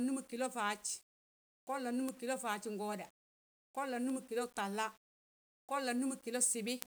nnúm ggilo faaj, golla nnúm ggilo faajingooda, golla nnúmi ggilo gtahla, golla nnúmi ggilo gsibi,